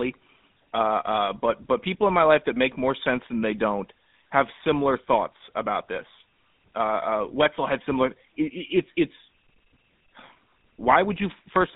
Uh, uh, but but people in my life that make more sense than they don't have similar thoughts about this. Uh, uh Wetzel had similar. It, it's it's why would you first